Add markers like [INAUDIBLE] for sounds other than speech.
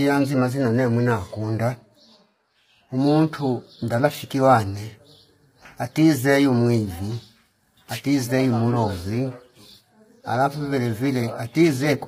anzi. azina ne mwina kunda [NOISE] imuntu ndala fiki wane atizeyu mwivi [NOISE] atizeyu mulovi alafu [NOISE] vile vile atize